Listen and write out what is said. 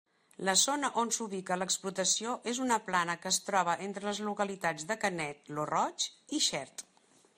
La zona on s'ubica l'explotació és una plana que es troba entre les localitats de Canet lo Roig i Xert.